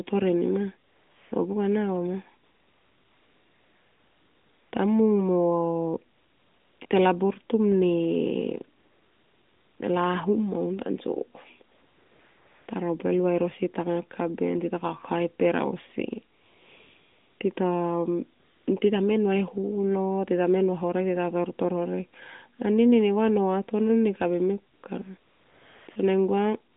utor erima, nobung ana neva ma. Tamung mo tilabor tuma ne lahum ma aun tanso kom. Tita robel va e rosi tanga kaben tita kakae e per ausi titamen vae e holo tita men va herek tita tortor horek anini neva no vatono ni kabe mepka tseneng gua.